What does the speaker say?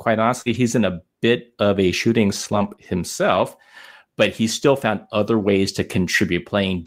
quite honestly, he's in a bit of a shooting slump himself, but he still found other ways to contribute playing